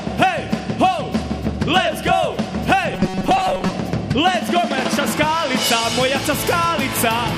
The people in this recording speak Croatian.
Hey, ho, let's go! Let's go moja časkalica, moja časkalica